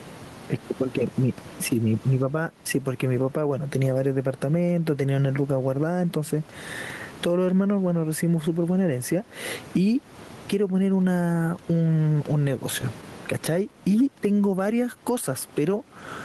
es que porque mi, sí, mi, mi papá, sí, porque mi papá, bueno, tenía varios departamentos, tenía una lucas guardada, entonces todos los hermanos, bueno, recibimos súper buena herencia y quiero poner una, un, un negocio, ¿cachai? Y tengo varias cosas, pero